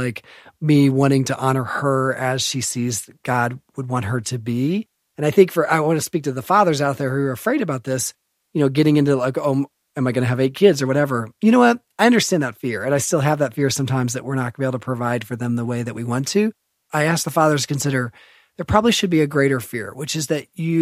like me wanting to honor her as she sees God would want her to be and I think for, I want to speak to the fathers out there who are afraid about this, you know, getting into like, oh, am I going to have eight kids or whatever? You know what? I understand that fear. And I still have that fear sometimes that we're not going to be able to provide for them the way that we want to. I ask the fathers to consider there probably should be a greater fear, which is that you